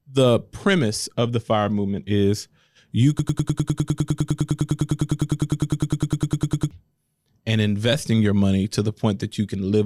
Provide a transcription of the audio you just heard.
the premise of the fire movement is you and investing your money to the point that you can live